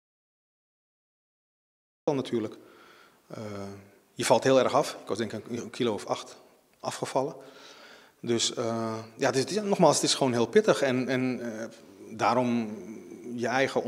wel natuurlijk. Eh, je valt heel erg af. Ik was denk ik een kilo of acht afgevallen. Dus ja, het is, nogmaals, het is gewoon heel pittig. En, en daarom je eigen